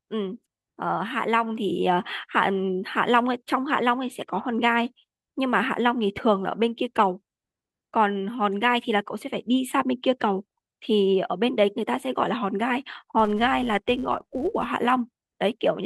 ừ, ở Hạ Long thì ờ, Hạ ừ, Hạ Long ấy- trong Hạ Long thì sẽ có Hòn Gai nhưng mà Hạ Long thì thường là ở bên kia cầu còn Hòn Gai thì là cậu sẽ phải đi sang bên kia cầu thì ở bên đấy người ta sẽ gọi là Hòn Gai Hòn Gai là tên gọi cũ của Hạ Long đấy kiểu như